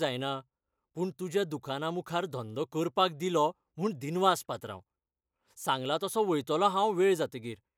जायना, पूण तुज्या दुकाना मुखार धंदो करपाक दिलो म्हूण दिनवास पात्रांव. सांगलां तसों वयतलों हांव वेळ जातकीर.